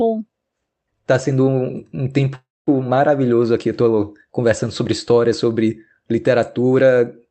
bom. Tá sendo um, um tempo maravilhoso aqui. Eu tô conversando sobre história, sobre literatura,